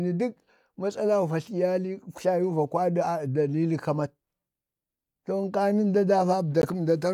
dək natsalau va tlaɗyalik kwaɗa dalilək kamat. to nkani mda daa vabdak kəmda tanu